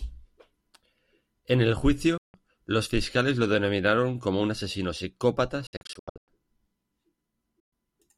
En el juicio, los fiscales lo denominaron como un asesino psicópata sexual.